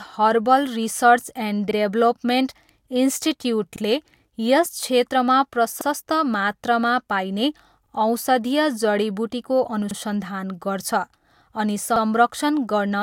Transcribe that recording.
herbal research and development इन्स्टिच्युटले यस क्षेत्रमा प्रशस्त मात्रामा पाइने औषधीय जडीबुटीको अनुसन्धान गर्छ अनि संरक्षण गर्न